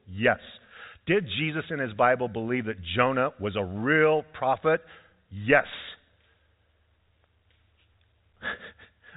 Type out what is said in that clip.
Yes. Did Jesus in his Bible believe that Jonah was a real prophet? Yes.